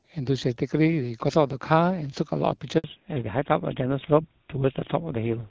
enthusiastically they got out of the car and took a lot of pictures as they hiked up a gentle slope towards the top of the hill